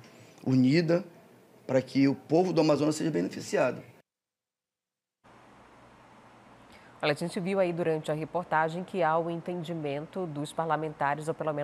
unida, para que o povo do Amazonas seja beneficiado. Olha, a gente viu aí durante a reportagem que há o entendimento dos parlamentares, ou pelo